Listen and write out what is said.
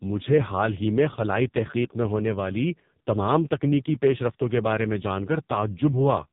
مجھے حال ہی میں خلائی تحقیق میں ہونے والی تمام تکنیکی پیش رفتوں کے بارے میں جان کر تعجب ہوا۔